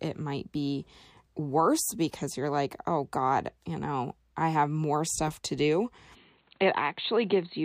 it might be worse because you're like, oh God, you know, I have more stuff to do, it actually gives you